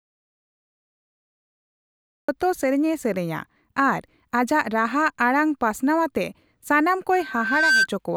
ᱡᱷᱚᱛᱚ ᱥᱮᱨᱮᱧ ᱮ ᱥᱮᱨᱮᱧᱼᱟ ᱟᱨ ᱟᱡᱟᱜ ᱨᱟᱦᱟ ᱟᱲᱟᱝ ᱯᱟᱥᱱᱟᱣ ᱟᱛᱮ ᱥᱟᱱᱟᱢ ᱠᱚᱭ ᱦᱟᱦᱟᱲᱟ ᱦᱚᱪᱚ ᱠᱳᱶᱟ